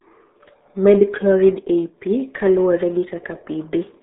Med chloride ei pi kaluwore gi kaka pi dhi.